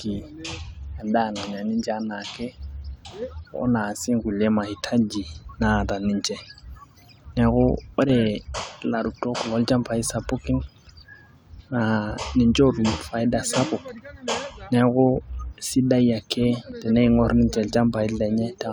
edaa nanya ninche anaake. wenaasie kulie maitaji naata ninche. neku ore ilarutok loolchampai kutiti ninche ootum faida sapuk. neeku sidai ake teneing'or ninche ilchampai lenye